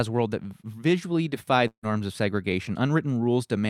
world that visually defied norms of segregation. Unwritten rules demanded